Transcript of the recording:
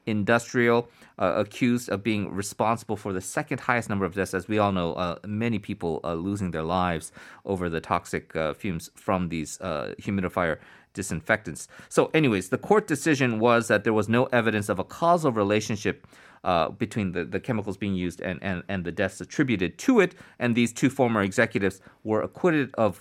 Industrial, uh, accused of being responsible for the second highest number of deaths. As we all know, uh, many people uh, losing their lives over the toxic fumes from these humidifier disinfectants. So, anyways, the court decision was that there was no evidence of a causal relationship uh, between the, the chemicals being used and, and, and the deaths attributed to it. And these two former executives were acquitted of